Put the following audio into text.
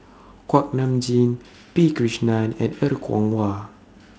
Kuak Nam Jin P Krishnan and Er Kwong Wah